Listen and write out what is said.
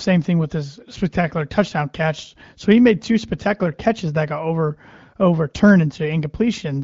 same thing with his spectacular touchdown catch. So he made two spectacular catches that got over overturned into incompletions.